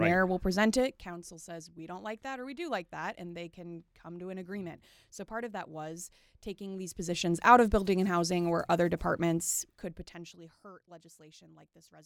right. mayor will present it. Council says we don't like that or we do like that, and they can come to an agreement. So part of that was taking these positions out of building and housing where other departments could potentially hurt legislation like this